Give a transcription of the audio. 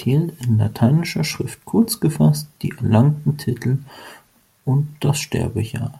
enthielt in lateinischer Schrift kurzgefasst die erlangten Titel und das Sterbejahr